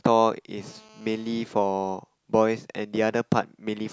store is mainly for boys and the other part mainly for